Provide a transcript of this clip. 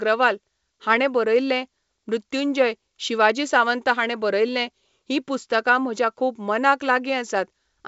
अग्रवाल हाणें बरयल्लें, 'मृत्युंजय' शिवाजी सावंत हाणें बरयल्लें हीं पुस्तकां म्हज्या खूब मनाक लागीं आसात